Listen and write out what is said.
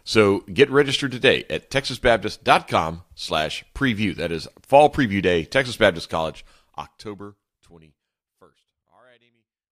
so get registered today at texasbaptist.com slash preview. That is Fall Preview Day, Texas Baptist College, October 21st. All right, Amy,